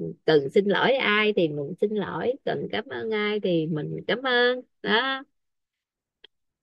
cần xin lỗi ai thì mình xin lỗi cần cảm ơn ai thì mình cảm ơn đó